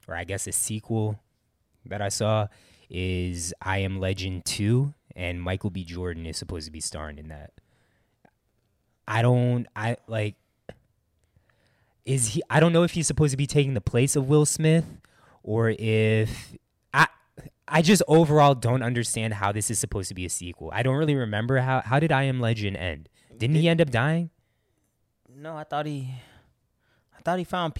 or I guess a sequel that I saw is I Am Legend 2, and Michael B. Jordan is supposed to be starring in that. I don't, I like, is he, I don't know if he's supposed to be taking the place of Will Smith or if I just overall don't understand how this is supposed to be a sequel. I don't really remember how how did I Am Legend end? Didn't he end up dying? No, I thought he I thought he found